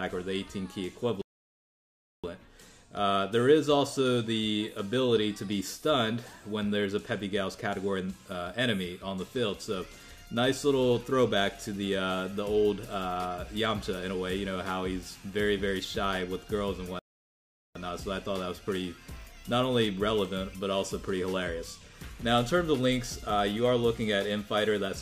or the 18 Ki equivalent. Uh, there is also the ability to be stunned when there's a Peppy Gals category uh, enemy on the field. So nice little throwback to the uh, the old uh, Yamcha in a way. You know how he's very very shy with girls and whatnot. So I thought that was pretty not only relevant, but also pretty hilarious. Now, in terms of links, uh, you are looking at Infighter, that's